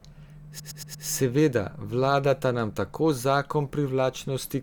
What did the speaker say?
Seveda, vladata nam tako zakon privlačnosti